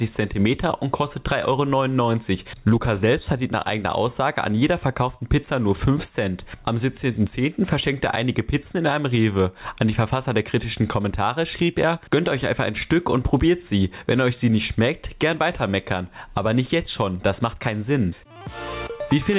cm und kostet 3,99 Euro. Luca selbst verdient nach eigener Aussage an jeder verkauften Pizza nur 5 Cent. Am 17.10. verschenkt er einige Pizzen in einem Rewe. An die Verfasser der kritischen Kommentare schrieb er, gönnt euch einfach ein Stück und probiert sie. Wenn euch sie nicht schmeckt, gern weiter meckern. Aber nicht jetzt schon, das macht keinen Sinn. Wie findet